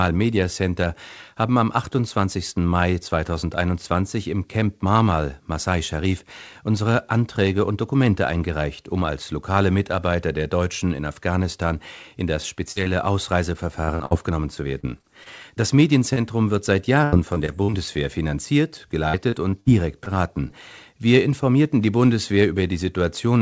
Media Center haben am 28. Mai 2021 im Camp Marmal, Masai Sharif, unsere Anträge und Dokumente eingereicht, um als lokale Mitarbeiter der Deutschen in Afghanistan in das spezielle Ausreiseverfahren aufgenommen zu werden. Das Medienzentrum wird seit Jahren von der Bundeswehr finanziert, geleitet und direkt beraten. Wir informierten die Bundeswehr über die Situation